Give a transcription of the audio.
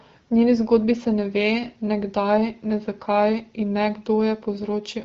V njeni zgodbi se ne ve, ne kdaj, ne zakaj in ne kdo je povzročil